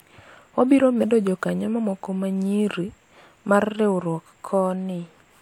wabiro medo jokanyo mamoko ma nyiri mar riwruok koni